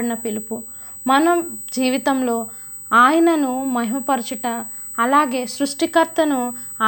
పిలుపు మనం జీవితంలో ఆయనను మహిమపరచుట అలాగే సృష్టికర్తను